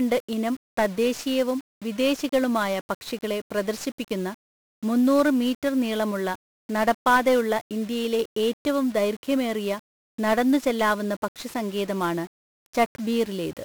ഇനം തദ്ദേശീയവും വിദേശികളുമായ പക്ഷികളെ പ്രദർശിപ്പിക്കുന്ന മൂന്നൂറ് മീറ്റർ നീളമുള്ള നടപ്പാതയുള്ള ഇന്ത്യയിലെ ഏറ്റവും ദൈർഘ്യമേറിയ നടന്നു ചെല്ലാവുന്ന പക്ഷിസങ്കേതമാണ് ചട്ട്ബീറിലേത്.